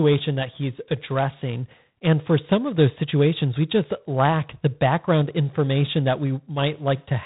situation that he's addressing. And for some of those situations, we just lack the background information that we might like to